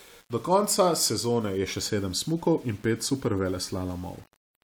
Do konca sezone je še sedem smukov in pet superveleslalomov.